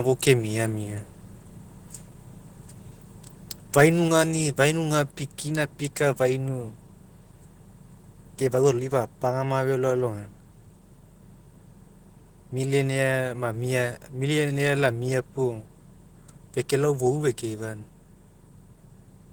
fou kemiamia. Fainu gani fainu gapi kina lika fainu ekefau aloifapagania felo alogaina. Millionaire mamia millionaire lamia puo fekelao dou fekeifemia